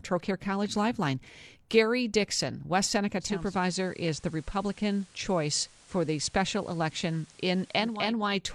Trocaire College Live Line. Gary Dickson, West Seneca Town Supervisor, is the Republican choice for the special election in